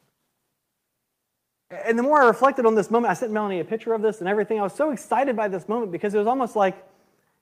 And the more I reflected on this moment, I sent Melanie a picture of this and everything. I was so excited by this moment because it was almost like